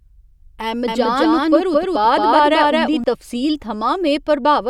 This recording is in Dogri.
ऐमज़ान उप्पर उत्पाद बारै उं'दी तफसील थमां में प्रभावत